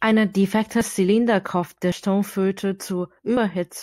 Eine defekte Zylinderkopfdichtung führte zur Überhitzung